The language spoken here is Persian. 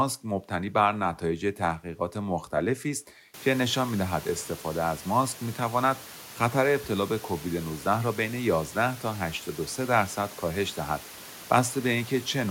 ماسک مبتنی بر نتایج تحقیقات مختلفی است که نشان میدهد استفاده از ماسک میتواند خطر ابتلا به کووید 19 را بین 11 تا 83 درصد کاهش دهد بسته به اینکه چه